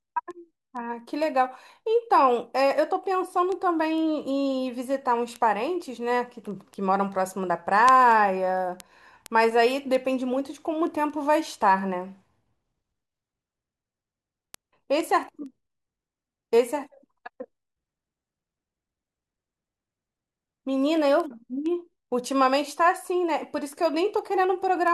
Ah, que legal. Então, é, eu tô pensando também em visitar uns parentes, né, que, que moram próximo da praia. Mas aí depende muito de como o tempo vai estar, né? Esse, ar- esse Menina, eu vi. Ultimamente está assim, né? Por isso que eu nem tô querendo programar